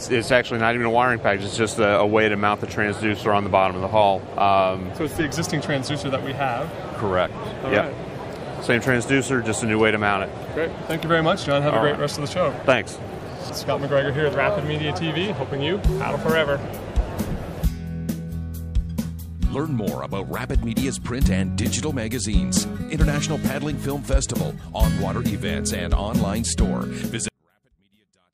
it's, actually not even a wiring package. It's just a, a, way to mount the transducer on the bottom of the hull. Um, so it's the existing transducer that we have. Correct. All yep. right. Same transducer, just a new way to mount it. Great. Thank you very much, John. Have All a great right. rest of the show. Thanks. Scott McGregor here with Rapid Media TV, helping you paddle forever. Learn more about Rapid Media's print and digital magazines, International Paddling Film Festival, on water events, and online store. Visit rapidmedia.com.